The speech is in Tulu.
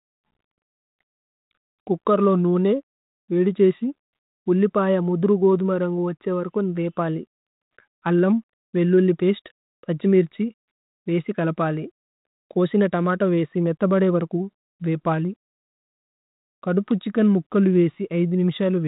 കുക്കരു ലൂ നൂനേ വേദു ഛേസി ഉല്ലിപയ। മുദ്രു ഗോദുമ രന്ഗു ഓത്സേ വരുകുന് വേപലി। അല്ലമ്, വേല്ലുല്ലി പേസ്തേ, പഛിമിര്ഛി വേസി। കലപലി കോസിന തമത വേസി മേഥ ബദേ। വരുകുന് വേപലി കദുപു ഛിച്കേന് മുക്കലു। വേസി മിനുതേസ്